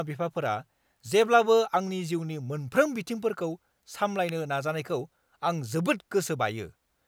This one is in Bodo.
बिमा-बिफाफोरा जेब्लाबो आंनि जिउनि मोनफ्रोम बिथिंफोरखौ सामलायनो नाजानायखौ आं जोबोद गोसो बायो।